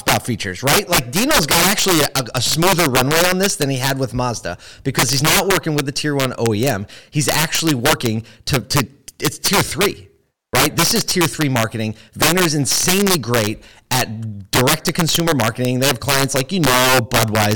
about features, right? Like Dino's got actually a, a, smoother runway on this than he had with Mazda because he's not working with the tier one OEM. He's actually working to, to it's tier three, right? This is tier three marketing. Vayner's insanely great at direct to consumer marketing. They have clients like, you know, Budweiser,